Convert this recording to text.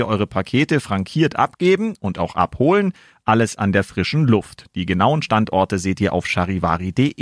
ihr eure Pakete frankiert abgeben und auch abholen. Alles an der frischen Luft. Die genauen Standorte seht ihr auf charivari.de.